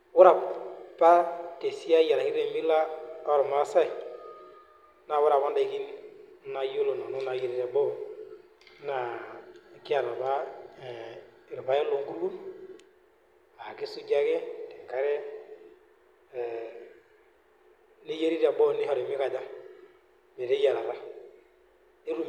Ore apa tesiai ashu tee Mila ormaasai naa ore apa daiki nayiolo nanu nayieri tenilo naa kiata apa irpaek loo nkuruon aa kisuji ake tenkare nishore meteyiarata naitumiai esoitok